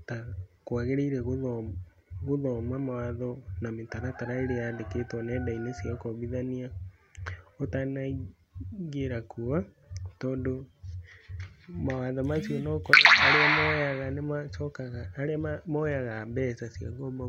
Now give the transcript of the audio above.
ta kwagĩrĩire gũthoma mawatho na mĩtaratara irĩa yandĩkĩtwo nenda-inĩ cia ũkombithania ũtanaingĩra kuo. Tondũ mawatho macio no ũkore arĩa moyaga nĩ macokaga, arĩa moyaga mbeca cia ngombo